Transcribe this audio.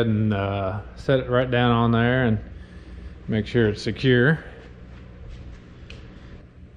and uh, set it right down on there and make sure it's secure.